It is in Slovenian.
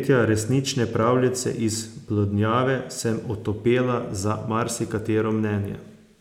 resnične pravljice iz blodnjave sem otopela za marsikatero mnenje.